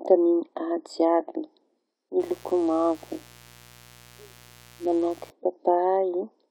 vitamina A jiaby miloko mavo mañahaky papay,